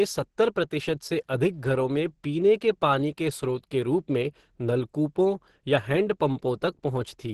सत्तर प्रतिशत से अधिक घरों में पीने के पानी के स्रोत के रूप में नलकूपों या हैंडपंपों तक पहुँच थी।